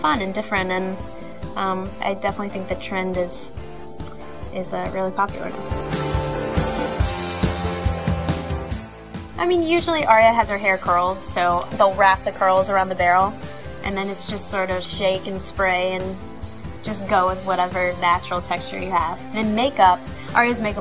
fun and different, and um, I definitely think the trend is is uh, really popular now. I mean, usually Aria has her hair curled, so they'll wrap the curls around the barrel, and then it's just sort of shake and spray and just go with whatever natural texture you have. Then makeup, Aria's makeup